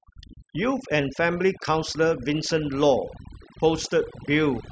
youth and family counsellor Vincent Law posted bail